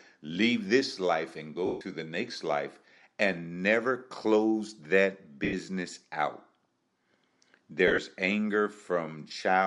leave this life and go to the next life and never close that business out. There's anger from child